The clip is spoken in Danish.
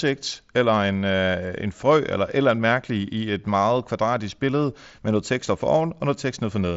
ansigt, eller en, øh, en frø, eller eller andet mærkeligt i et meget kvadratisk billede, med noget tekst op for oven, og noget tekst ned for neden.